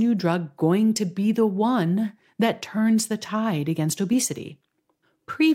new drug going to be the one that turns the tide against obesity? Previous